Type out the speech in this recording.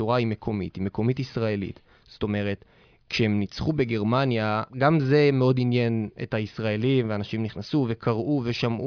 צורה, היא מקומית, היא מקומית ישראלית. זאת אומרת, כשהם ניצחו בגרמניה, גם זה מאוד עניין את הישראלים, ואנשים נכנסו וקראו ושמעו